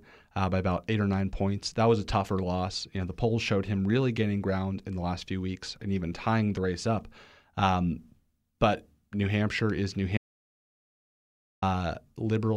uh, by about eight or nine points. That was a tougher loss. You know, the polls showed him really gaining ground in the last few weeks and even tying the race up. Um, but New Hampshire is New Hampshire. uh, liberal